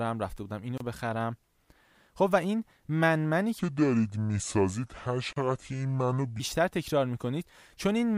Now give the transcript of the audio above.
رفته بودم اینو بخرم خب و این من منی که دارید میسازید هر چقدر که این منو بیشتر تکرار میکنید چون این